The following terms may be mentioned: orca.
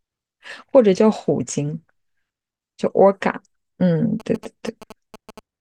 或者叫虎鲸，叫 orca。嗯，对对对